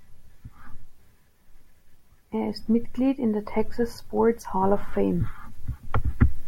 Er ist Mitglied in der "Texas Sports Hall of Fame".